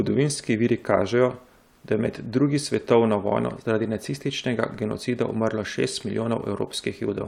Zgodovinski viri kažejo, da je med drugi svetovno vojno zaradi nacističnega genocida umrlo šest milijonov evropskih Judov.